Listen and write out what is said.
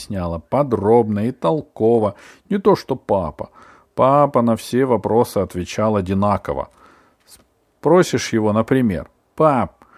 объясняла подробно и толково, не то что папа. Папа на все вопросы отвечал одинаково. Спросишь его, например, «Пап,